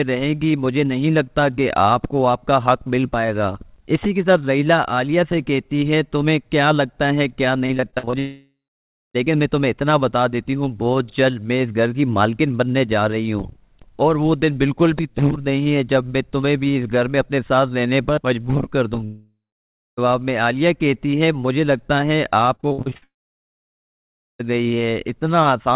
रहेगी मुझे नहीं लगता कि आपको आपका हक मिल पाएगा इसी के साथ लैला आलिया से कहती है तुम्हें क्या लगता है क्या नहीं लगता मुझे लेकिन मैं तुम्हें इतना बता देती हूँ बहुत जल्द मैं इस घर की मालकिन बनने जा रही हूँ और वो दिन बिल्कुल भी दूर नहीं है जब मैं तुम्हें भी इस घर में अपने साथ रहने पर मजबूर कर दूंगी जवाब में आलिया कहती है मुझे लगता है आपको खुश गई है इतना आसान